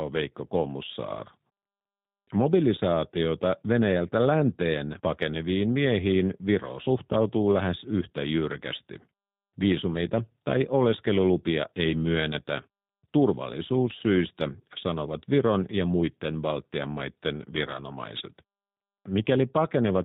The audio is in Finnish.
Veikko Kommussaar. Mobilisaatiota Venäjältä länteen pakeneviin miehiin Viro suhtautuu lähes yhtä jyrkästi. Viisumeita tai oleskelulupia ei myönnetä. Turvallisuussyistä, sanovat Viron ja muiden Baltian maiden viranomaiset. Mikäli pakenevat